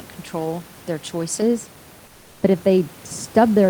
control their choices. But if they stub their toe